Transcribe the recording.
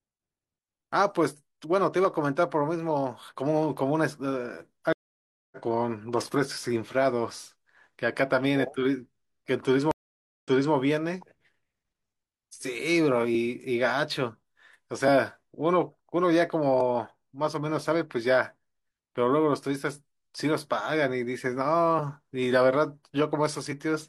ah, pues, bueno, te iba a comentar por lo mismo, como, como una, es- eh, algo con los precios infrados, que acá también el, Oh, turi- que el turismo viene, sí, bro, y, y gacho, o sea, uno, uno ya como más o menos sabe, pues ya. Pero luego los turistas sí los pagan y dices, no, y la verdad, yo como esos sitios,